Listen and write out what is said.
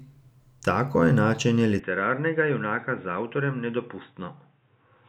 tako enačenje literarnega junaka z avtorjem nedopustno.